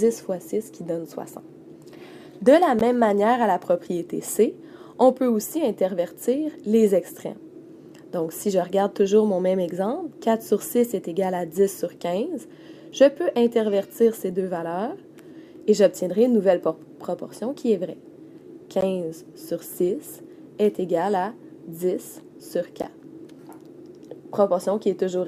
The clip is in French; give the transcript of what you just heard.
10 fois 6 qui donne 60. De la même manière à la propriété C, on peut aussi intervertir les extrêmes. Donc, si je regarde toujours mon même exemple, 4 sur 6 est égal à 10 sur 15, je peux intervertir ces deux valeurs et j'obtiendrai une nouvelle proportion qui est vraie. 15 sur 6 est égal à 10 sur 4. Proportion qui est toujours